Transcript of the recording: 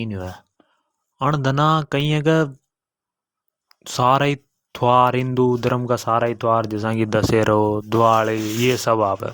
मिन्यो है। अण दना कई है के सारा ही त्यौहार हिंदू धर्म का आवे जैसा कि दशहरो दवाली।